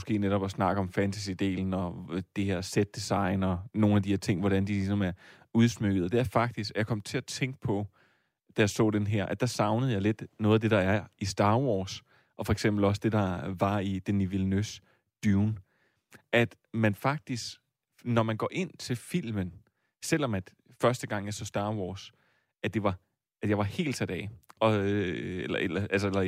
måske netop at snakke om fantasy-delen og øh, det her set design og nogle af de her ting, hvordan de ligesom er udsmykket. Det er faktisk, at jeg kom til at tænke på, da jeg så den her, at der savnede jeg lidt noget af det, der er i Star Wars, og for eksempel også det, der var i Denis Villeneuve's Dune. At man faktisk, når man går ind til filmen, selvom at første gang jeg så Star Wars, at det var at jeg var helt sat af og, øh, eller, eller, altså, eller